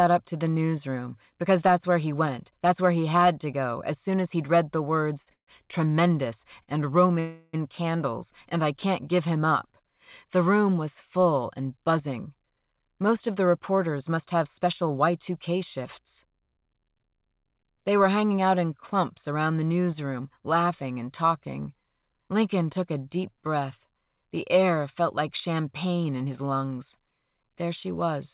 got up to the newsroom, because that's where he went, that's where he had to go, as soon as he'd read the words tremendous and Roman candles and I can't give him up, the room was full and buzzing. Most of the reporters must have special Y2K shifts. They were hanging out in clumps around the newsroom, laughing and talking. Lincoln took a deep breath. The air felt like champagne in his lungs. There she was